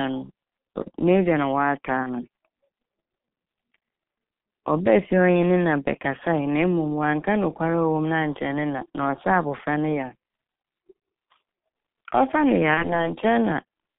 no ɔ- n'egya na ɔatɔ n'. Ɔbae fie hɔ nye ne na bɛkasae na emom ɔannka nokwar a ɔwɔ mu no annkyerɛ ne na na ɔsaa abofra n' ne yar. Ɔsaa ne yar annkyɛr na